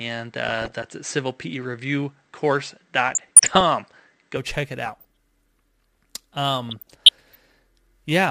and uh, that's at civilpereviewcourse.com. Go check it out. Um, yeah,